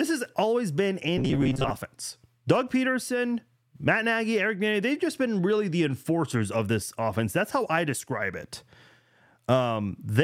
has always been Andy Reid's offense. Doug Pederson, Matt Nagy, Eric Bieniemy—they've just been really the enforcers of this offense. That's how I describe it um, they